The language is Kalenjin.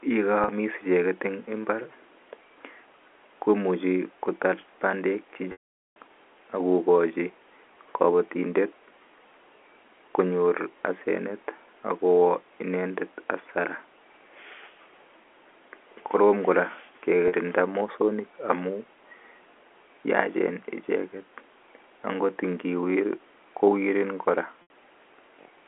eng imbar ako kachin kapatindet hasent angot ngiwir moset kowirin kora